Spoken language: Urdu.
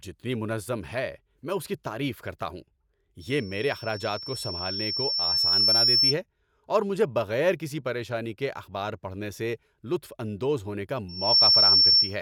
جتنی منظم ہے میں اس کی تعریف کرتا ہوں۔ یہ میرے اخراجات کو سنبھالنے کو آسان بنا دیتی ہے اور مجھے بغیر کسی پریشانی کے اخبار پڑھنے سے لطف اندوز ہونے کا موقع فراہم کرتی ہے۔